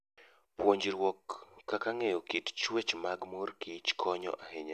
Puonjruok kaka ong'eyo kit chwech mag mor kich konyo ahinya.